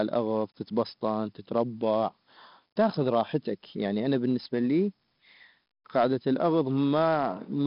عالاغض تتبسطن ، تتربع ، تأخذ راحتك - يعني أنا بالنسبة إلي قعدة الاغض ما